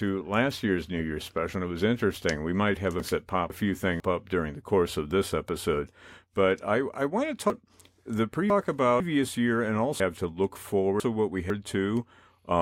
to last year's New Year's special, and it was interesting. We might have a few things that pop up during the course of this episode, but I, I want to talk about the previous year and also what we have to look forward to.